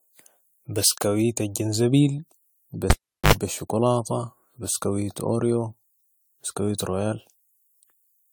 بسكويت الجنزبيل ، بالشوكولاته ، بسكويت اوريو ، بسكويت رويال